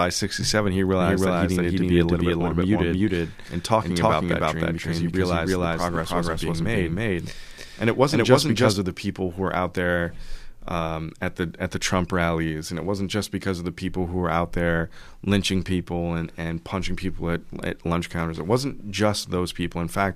by 67, he realized that he needed to be a little bit more muted in talking about that dream because he realized that the progress wasn't being made. And it wasn't just because of the people who were out there um, at the at the Trump rallies, and it wasn't just because of the people who were out there lynching people and, and punching people at, at lunch counters. It wasn't just those people. In fact,